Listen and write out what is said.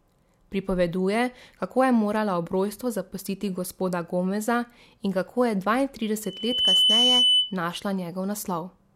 Pripoveduje, kako je morala ob rojstvu zapustiti gospoda Gomeza in kako je dvaintrideset let kasneje našla njegov naslov.